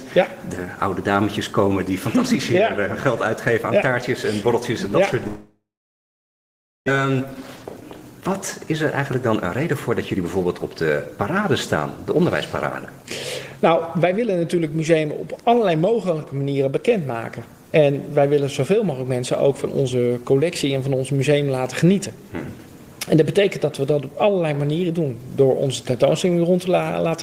Ja. De oude dametjes komen die fantastisch geld uitgeven aan taartjes en borreltjes en dat soort Ehm, wat is er eigenlijk dan een reden voor dat jullie bijvoorbeeld op de parade staan, de onderwijsparade? Nou, wij willen natuurlijk museum op allerlei mogelijke manieren bekendmaken. En wij willen zoveel mogelijk mensen ook van onze collectie en van ons museum laten genieten. Hm. En dat betekent dat we dat op allerlei manieren doen. Door onze tentoonstellingen rond te laten